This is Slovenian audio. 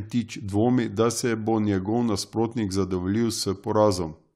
dvomi, da se bo njegov nasprotnik zadovoljil s porazom.